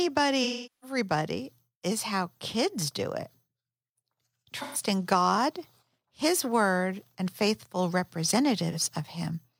anybody everybody is how kids do it. Trusting God, His Word, and faithful representatives of Him